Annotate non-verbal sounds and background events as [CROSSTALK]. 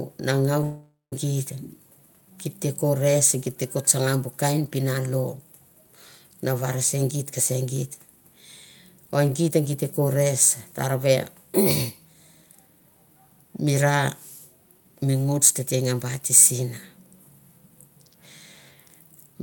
na ngau geit. to ko resgeit te ko tsana bu kain pinalo na varse geit kase geit o geit. te ko res tarave [NOISE] mi ra mi nguts, tete nga bat sin.